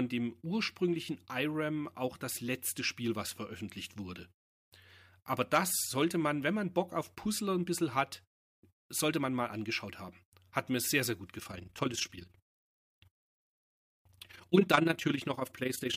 dem ursprünglichen IRAM auch das letzte Spiel, was veröffentlicht wurde. Aber das sollte man, wenn man Bock auf Puzzler ein bisschen hat, sollte man mal angeschaut haben. Hat mir sehr, sehr gut gefallen. Tolles Spiel. Und dann natürlich noch auf PlayStation